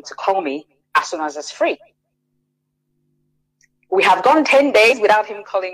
to call me as soon as it's free. We have gone ten days without him calling